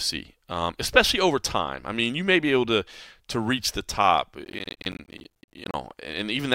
UFC, um, especially over time. I mean, you may be able to to reach the top in, in you know and even